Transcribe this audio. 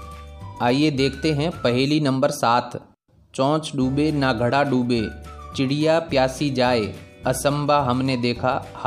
आइए देखते हैं पहेली नंबर सात चौंच डूबे ना घड़ा डूबे चिड़िया प्यासी जाए असंभा हमने देखा